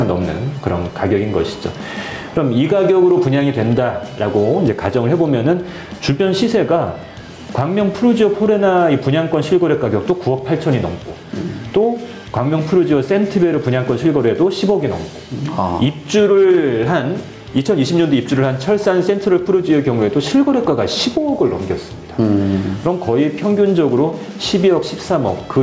넘는 그런 가격인 것이죠. 그럼 이 가격으로 분양이 된다라고 이제 가정을 해보면은 주변 시세가 광명 프루지오 포레나 이 분양권 실거래 가격도 9억 8천이 넘고 또 광명 프루지오 센트베르 분양권 실거래도 10억이 넘고 아. 입주를 한 2020년도 입주를 한 철산 센트럴 푸르지의 경우에도 실거래가가 15억을 넘겼습니다. 음. 그럼 거의 평균적으로 12억, 13억 그